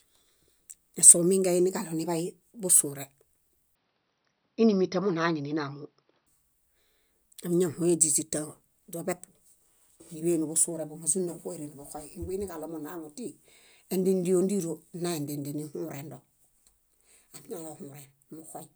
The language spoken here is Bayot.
Ñásoo mingeainiġaɭo aiḃabusure, íinimita muɭaŋi nínamoo. Ámiñahoyen źíźita źoḃepu, níḃe niḃusureḃo mozuni nóxuere nuḃuxoy. Imbuiniġalo muɭaŋuti, endindi óndiro, nina endindi nuhurẽto. Amiñarohuren numuxoy.